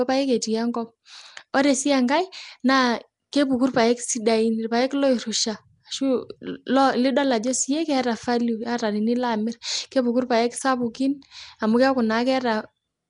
paek etii enkop ore sii enkae naa kepuku irpaek sidain irpaek oirusha lidol Ajo keeta value tenilo amir kepuku irpaek sapukin amu keretu naa keeta